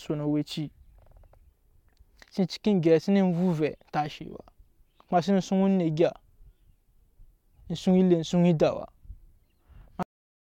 vɛ ovɛ ontashe ba emasen sun onet egya en suŋ